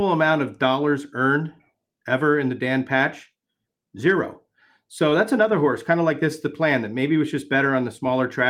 amount of dollars earned ever in the Dan Patch, zero. So that's another horse, kind of like this, the plan that maybe was just better on the smaller tracks,